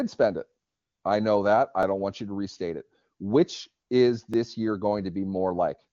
spend it. I know that. I don't want you to restate it. Which is this year going to be more like